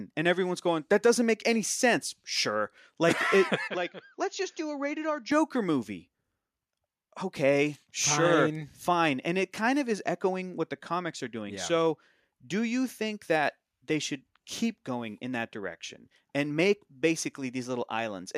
and everyone's going, that doesn't make any sense. Sure, like, it, like, let's just do a rated R Joker movie. Okay, fine. sure, fine, and it kind of is echoing what the comics are doing. Yeah. So, do you think that they should keep going in that direction and make basically these little islands.